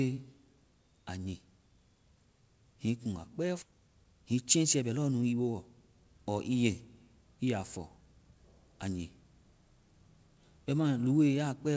a nyii hiŋi ii kuŋ a kpɛ Hiŋi chɛŋsiiɛ bɛ lɔ nu ii boɔ, orɔɔ ii ye, ii ya fɔ. A nyii. Bɛma luuwoe, ya kpɛ